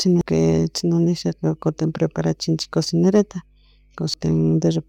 chasna chasnalatik cocinerota cocinerka kutin derrrepente